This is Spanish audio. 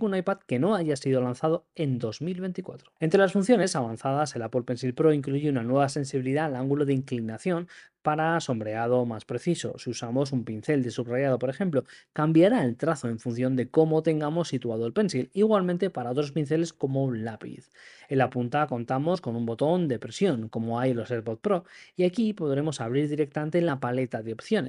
ningún iPad que no haya sido lanzado en 2024. Entre las funciones avanzadas, el Apple Pencil Pro incluye una nueva sensibilidad al ángulo de inclinación, para sombreado más preciso. Si usamos un pincel de subrayado, por ejemplo, cambiará el trazo en función de cómo tengamos situado el pincel, Igualmente para otros pinceles como un lápiz. En la punta contamos con un botón de presión, como hay en los AirPods Pro, y aquí podremos abrir directamente la paleta de opciones